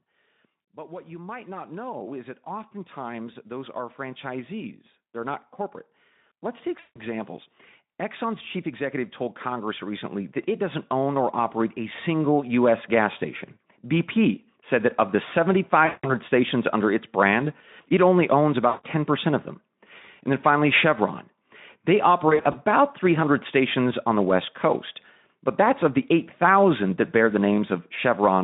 But what you might not know is that oftentimes those are franchisees, they're not corporate. Let's take examples. Exxon's chief executive told Congress recently that it doesn't own or operate a single U.S. gas station. BP said that of the 7,500 stations under its brand, it only owns about 10% of them. And then finally, Chevron. They operate about 300 stations on the West Coast, but that's of the 8,000 that bear the names of Chevron